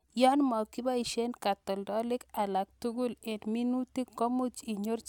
Yon mokiboisien katoltolik alak tugul en minutik komuch inyorchigee